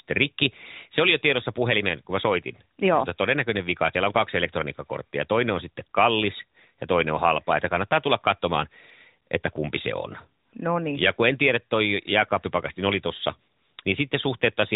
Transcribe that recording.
sitten rikki. Se oli jo tiedossa puhelimeen, kun mä soitin. Joo. Mutta todennäköinen vika, että siellä on kaksi elektroniikkakorttia. Toinen on sitten kallis ja toinen on halpaa. että kannattaa tulla katsomaan, että kumpi se on. No niin. Ja kun en tiedä, että toi jääkaappipakastin oli tossa, niin sitten suhteetta siihen,